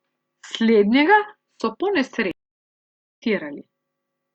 Slednjega so po nesreči aretirali.